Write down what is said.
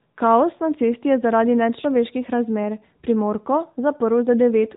Kaos na cesti je zaradi nečloveških razmer Primorko zaprl za devet